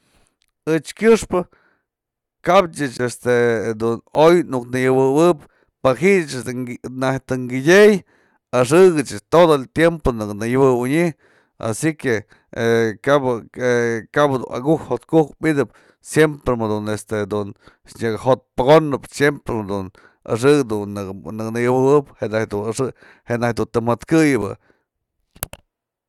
Ëch kyëxpë kap ech este jedun oy nuk nëjuëwëb paji'i ech najtyë të kydyëy axë'ëk ech todo el tiempo nëkë nëjuëbëny asi que, he kabë; he kabë du aku'ujk jo'ot ku'uj mydëp siempren jadun este dun nyaka jo'ot pokonëp, siempren dun axëk dun nëkë nyawëbëp jentayë dun të mjatkëyëbë.